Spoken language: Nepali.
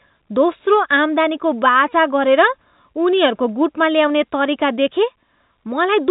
दोस्रो आम्दानीको वाचा गरेर उनीहरूको गुटमा ल्याउने तरिका देखे मलाई